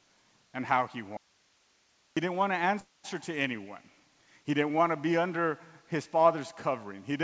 and how he wanted. didn't want to answer to anyone. He didn't want to be under his father's covering. He